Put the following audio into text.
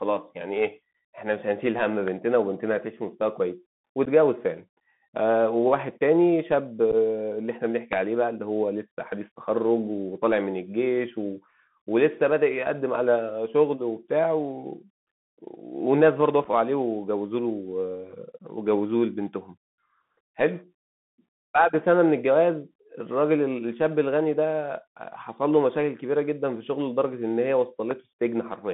خلاص يعني ايه احنا مش هنشيل هم بنتنا وبنتنا هتعيش في مستوى كويس واتجوز فعلا آه، وواحد تاني شاب آه، اللي احنا بنحكي عليه بقى اللي هو لسه حديث تخرج وطالع من الجيش و... ولسه بدأ يقدم على شغل وبتاع و... والناس برضه وافقوا عليه وجوزوا له آه، وجوزوه لبنتهم حلو بعد سنة من الجواز الراجل ال- الشاب الغني ده حصل له مشاكل كبيرة جدا في شغله لدرجة إن هي وصلته السجن حرفيا